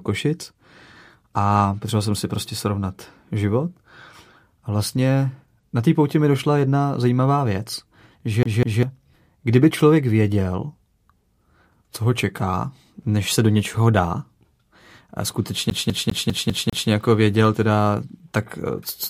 Košic a potřeboval jsem si prostě srovnat život. A vlastně na té poutě mi došla jedna zajímavá věc, že kdyby člověk věděl, co ho čeká, než se do něčeho dá, a skutečně jako věděl teda, tak eh,